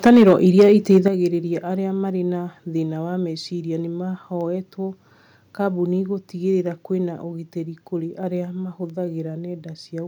Ngwataniro ĩrĩa ĩteithagĩrĩria arĩa marĩ na thĩna wa meciria nimahoete kambuni gũtigĩrĩra kwĩna ũgitĩrĩ kũrĩ aria mahũthĩrĩga nenda cia